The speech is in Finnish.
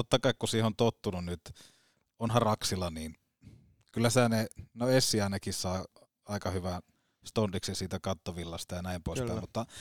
Totta kai kun siihen on tottunut nyt, onhan Raksilla, niin kyllä sä ne, no Essi ainakin saa aika hyvän stondiksi siitä kattovillasta ja näin poispäin, mutta